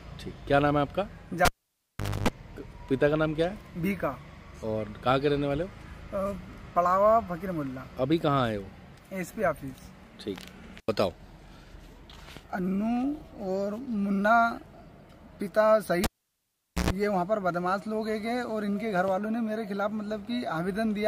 ठीक क्या नाम है आपका पिता का नाम क्या है बी का और कहाँ के रहने वाले हो पड़ावा फकीर मुल्ला अभी कहाँ है वो एसपी ऑफिस ठीक बताओ अन्नू और मुन्ना पिता सहित ये वहाँ पर बदमाश लोग एक है और इनके घर वालों ने मेरे खिलाफ मतलब कि आवेदन दिया